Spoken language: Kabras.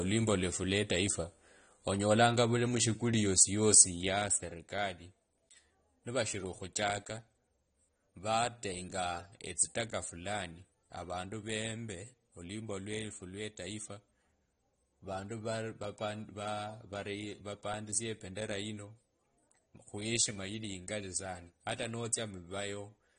olwimbo lwefu lwe tayifa onyolanga vulimushukulukulukulukuli yosiyosi ya serikali nivashili. okhuchaka vatenga aah etsitaka fulani avandu vembe olwimbo lwewef yosiyosi ya serikali nivashili. okhuchaka vatenga aah etsitaka fulani avandu vembe olwimbo lwewef yosiyosi ya serikali nivashili. okhuchaka vatenga aah etsitaka fulani avandu vembe olwimbo lwewefu lwe taifa vanda vapa vaa varaii vapandishe ependenda yino khueshima yili ingali sana. Yosiyosi ya serikali